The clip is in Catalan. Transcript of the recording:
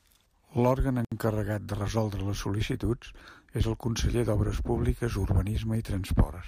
L'òrgan encarregat de resoldre les sol·licituds és el conseller d'Obres Públiques, Urbanisme i Transports.